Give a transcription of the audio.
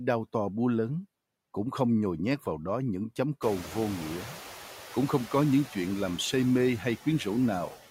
đau to búa lớn cũng không nhồi nhét vào đó những chấm câu vô nghĩa cũng không có những chuyện làm say mê hay quyến rũ nào